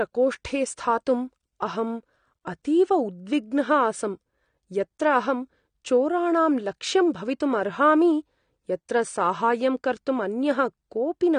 प्रकोष्ठे स्थातुम् अहम् अतीव उद्विग्नः आसं, यत्र अहं चोराणां लक्ष्यं भवितुम् अर्हामि, यत्र साहाय्यं कर्तुम् अन्यः कोऽपि न